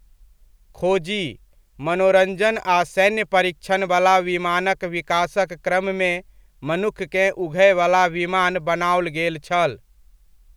खोजी, मनोरञ्जन आ सैन्य परीक्षणबला विमानक विकासक क्रममे मनुक्खकेँ उघयबला विमान बनाओल गेल छल।